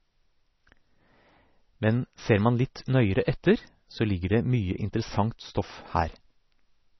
Men ser man litt nøyere etter, så ligger det mye interessant stoff her.